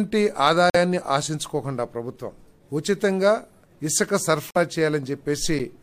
ఆదాయాన్ని ఆశించుకోకుండా ప్రభుత్వం ఉచితంగా ఇసుక సరఫరా చేయాలని చెప్పేసి